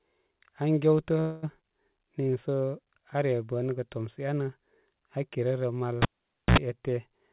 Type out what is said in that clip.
an géw tə niisə are bənə gə tomsə éna, aa kirə rə mal ete